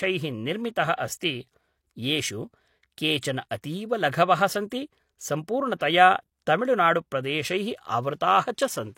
निर्मितः अस्ति, येषु केचन अतीवलघवः सन्ति सम्पूर्णतया तमिळुनाडुप्रदेशैः आवृताः च सन्ति।